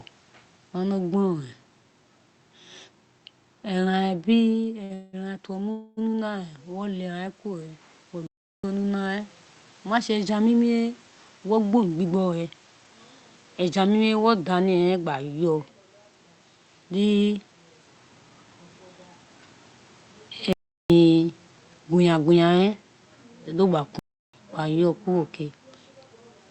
a no gbo owun, eran biri eran tí wo mu ni una ren, wo le eran we kuro gbe ni una, o ma se eja mi nu wo gba omi gbigbo re, eja mimi wo da ni gba yo di emi di o gba kuri gba yo kuro ke, ti o